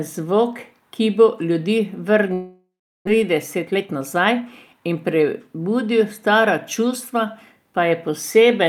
zvok, ki bo ljudi vrnil trideset let nazaj in prebudil stara čustva, pa je poseben